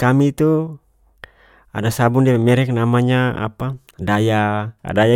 kami itu ada sabong dia pe merek namanya apa daya daya